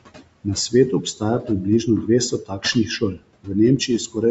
Na svetu obstaja približno dvesto takšnih šol, v Nemčiji skoraj